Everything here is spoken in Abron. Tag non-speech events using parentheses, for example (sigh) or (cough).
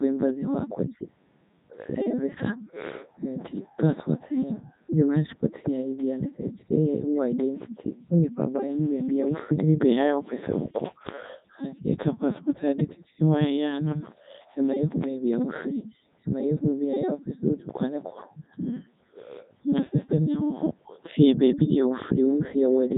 embassy na yɛagyina saa (hesitation) wobɛgyina saa (hesitation) yɛ passport no so na ɔmo aatumi de bisa aabɔ mu ama yɛn ama yɛatumi de aatu kwane. Nti yɛka passport a ne ade titire a ɛyɛ aa ne sɛ abɛboa yɛn aama yɛanya kwane. Ɛno bɛboa yɛn aama yɛatumi aatu kwane. (hesitation) Nti ɛno ne yɛde kɔ embassy hɔ a, bɛyɛ interview to to yɛano no wia a na